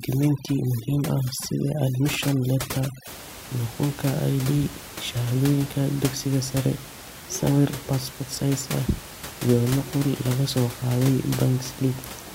dukumeenti muhiim ah sida admission letter, nuqulka ID card, shahaadooyinka dugsiga sare, sawir passport size ah iyo nuqul laga soo qaaday bank slip